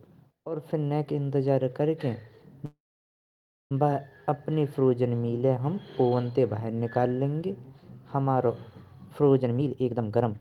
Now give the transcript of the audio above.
और फिर नेक इंतिजार करकेन बाए अपने फ्रोजन मीलें हम ओवन ते बाहर निकालेंगे हमारा फ्रोजन मील एक दम गरम